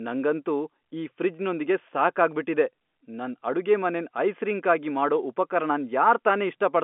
ನಂಗಂತೂ ಈ ಫ್ರಿಜ್ನೊಂದಿಗೆ ಸಾಕಾಗ್ ಬಿಟ್ಟಿದೆ. ನನ್ ಅಡುಗೆಮನೆನ್ ಐಸ್ ರಿಂಕ್ ಆಗಿ ಮಾಡೋ ಉಪಕರಣನ್ ಯಾರ್ ತಾನೇ ಇಷ್ಟ್